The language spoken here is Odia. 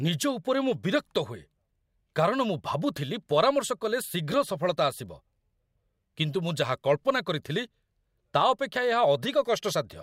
ନିଜ ଉପରେ ମୁଁ ବିରକ୍ତ ହୁଏ, କାରଣ ମୁଁ ଭାବୁଥିଲି ପରାମର୍ଶ କଲେ ଶୀଘ୍ର ସଫଳତା ଆସିବ, କିନ୍ତୁ ମୁଁ ଯାହା କଳ୍ପନା କରିଥିଲି, ତା' ଅପେକ୍ଷା ଏହା ଅଧିକ କଷ୍ଟସାଧ୍ୟ।